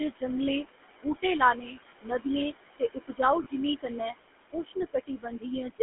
च जंगलें, बूह्‌टे लाने, नदियें ते उपजाऊ जिमीं कन्नै उश्णकटिबंधीय